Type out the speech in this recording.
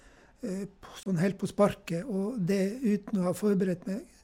på Sånn helt på sparket, og det uten å ha forberedt meg.